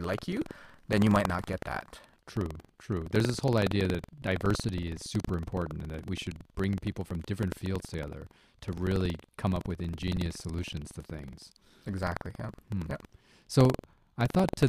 like you, then you might not get that. True, true. There's this whole idea that diversity is super important, and that we should bring people from different fields together to really come up with ingenious solutions to things. Exactly. Yeah. Hmm. Yeah. So I thought to